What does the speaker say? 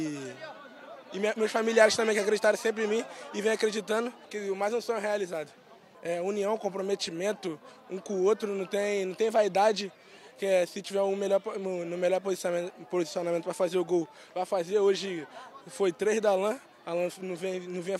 e meus familiares também que acreditaram sempre em mim e vem acreditando que mais um sonho realizado. É, união, comprometimento um com o outro, não tem, não tem vaidade. Que é, se tiver um melhor, no melhor posicionamento, posicionamento para fazer o gol, vai fazer. Hoje foi três da LAN Alan não vinha, não vinha